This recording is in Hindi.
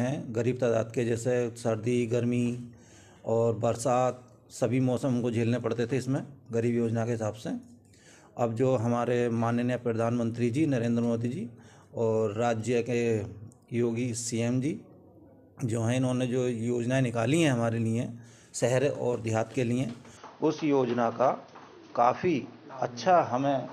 हैं गरीब तादाद के जैसे सर्दी गर्मी और बरसात सभी मौसम को झेलने पड़ते थे इसमें गरीब योजना के हिसाब से अब जो हमारे माननीय प्रधानमंत्री जी नरेंद्र मोदी जी और राज्य के योगी सीएम जी जो हैं इन्होंने जो योजनाएं निकाली हैं हमारे लिए शहर और देहात के लिए उस योजना का काफ़ी अच्छा हमें